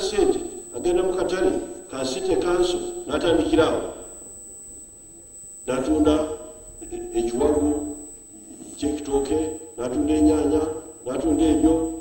sente agenda mu katale kasite kanso n'atandikiraawo n'atunda e- e- ekiwago kyekitooke n'atunda enyaanya n'atunda ebyo